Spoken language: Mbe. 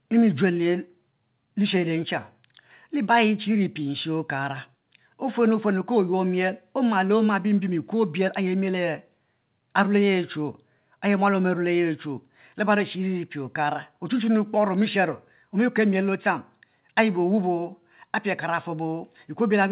imi jue le ishie ayi ncha liba ayi che iri pie eshie okara ofuenu ofuenu ke omu yuor miel. omal biem ikuo libel ayi miel aruo le yi achu ayi mua hom aru le ye achu laba ye eri pie okara ochu chu kpor omi shero omi kel miel le ochang ayibo owobo apie okara fuom ikuo obie awu